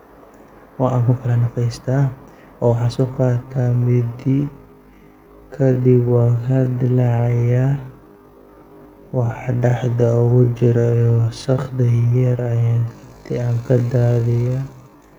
oo an kukula nafeysta oo waxan soo qata mindi kadib wan kala dilaaciya waxa dhaxda ogu jiro iyo wasaqda yar yar ayan ka daadiya